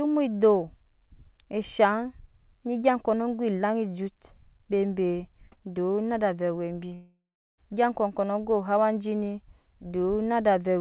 mu doo ushaŋ ne egya kɔnɔ ave awɛ bi egya kɔkono ne go hawa jini doo nada awɛ